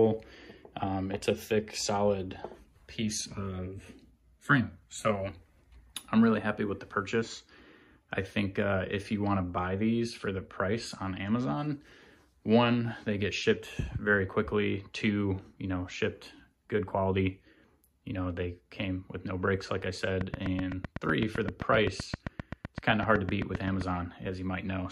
Um, it's a thick, solid piece of frame. So I'm really happy with the purchase. I think uh, if you want to buy these for the price on Amazon, one, they get shipped very quickly. Two, you know, shipped good quality. You know, they came with no breaks, like I said. And three, for the price, it's kind of hard to beat with Amazon, as you might know.